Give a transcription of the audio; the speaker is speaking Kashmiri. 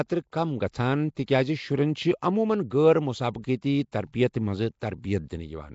خطرٕ کم گژھَان تِکیٛازِ شُرٮ۪ن چھِ عموٗمَن غٲر مسابقتی ترتیبہِ منٛز تربیت دِوان۔